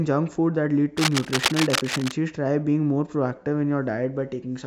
junk food that lead to nutritional deficiencies try being more proactive in your diet by taking